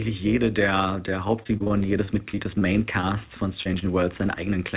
tatsächlich jede der, der Hauptfiguren, jedes Mitglied des Maincasts von Strange New Worlds seinen eigenen